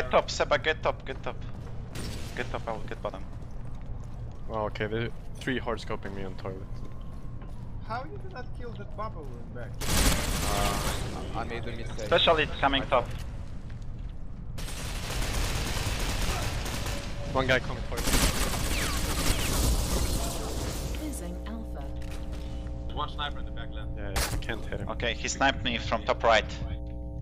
get top, Seba, get top, get top. Get top, I will get bottom. Oh, okay, there's three hard scoping me on toilet. How you did not kill that bubble in back? Uh, I made a mistake. Especially it's coming top. One guy coming for Losing Alpha. There's one sniper in the back left. Yeah, I can't hit him. Okay, he sniped me from top right.